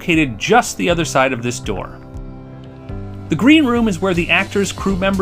located just the other side of this door. The green room is where the actors, crew members,